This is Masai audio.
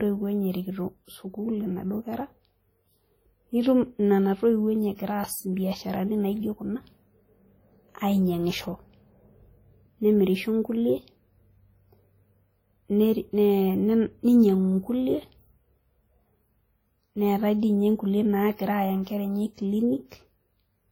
intoiwuo enye erikoto sukuul inaduoo kera. nitum Nena toiwuo enye egira aas ibiasharani naijo Kuna. ainyiangisho. Nemirisho nkulie. neennyiangu nkulie, neetae dii ninye nkulie nagira aaya nkera enye clinic